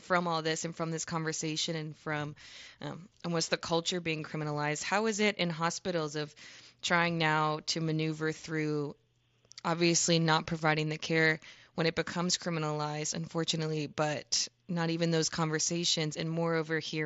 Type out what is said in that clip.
from all this and from this conversation and from um, and what's the culture being criminalized how is it in hospitals of trying now to maneuver through obviously not providing the care when it becomes criminalized unfortunately but not even those conversations and moreover